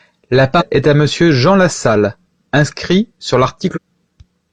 La est à Monsieur Jean Lassalle, inscrit sur l’article